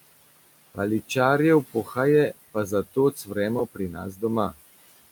Paličarjev pohaje pa zato cvremo pri nas doma.